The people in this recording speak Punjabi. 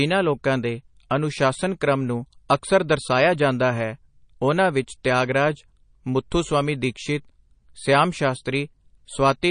ਜਿਨ੍ਹਾਂ ਲੋਕਾਂ ਦੇ ਅਨੁਸ਼ਾਸਨ ਕ੍ਰਮ ਨੂੰ ਅਕਸਰ ਦਰਸਾਇਆ ਜਾਂਦਾ ਹੈ, ਉਨ੍ਹਾਂ ਵਿੱਚ ਤਿਆਗ ਰਾਜ, ਮੁਥੁਸਵਾਮੀ ਦੀਕਸ਼ਿਤ, ਸਿਆਮ ਸ਼ਾਸਤਰੀ, ਸਵਾਤੀ